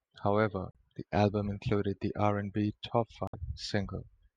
However, the album included the R and B top-five single